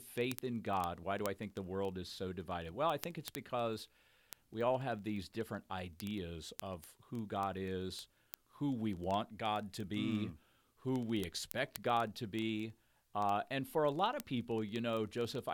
faith in God, why do I think the world is so divided? Well, I think it's because we all have these different ideas of who God is, who we want God to be, mm. who we expect God to be. Uh, and for a lot of people, you know, Joseph, I